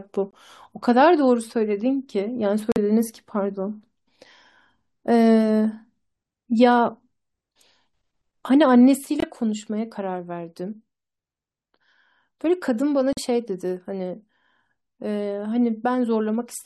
bu. O kadar doğru söyledin ki, yani söylediniz ki pardon. Ee, Ya hani annesiyle konuşmaya karar verdim. Böyle kadın bana şey dedi hani e, hani ben zorlamak